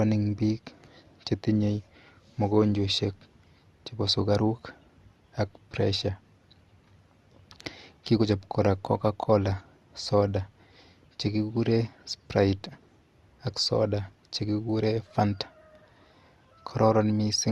eng bik chetinye mokonjweshek chebo sukaruk